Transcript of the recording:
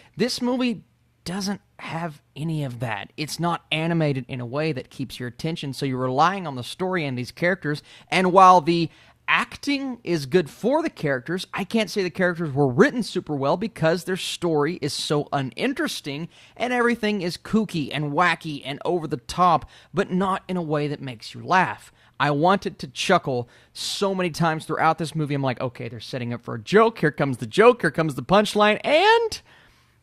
This movie doesn't have any of that. It's not animated in a way that keeps your attention, so you're relying on the story and these characters. And while the acting is good for the characters, I can't say the characters were written super well because their story is so uninteresting and everything is kooky and wacky and over the top, but not in a way that makes you laugh. I wanted to chuckle so many times throughout this movie. I'm like, okay, they're setting up for a joke. Here comes the joke. Here comes the punchline. And